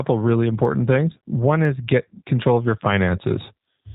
couple really important things. One is get control of your finances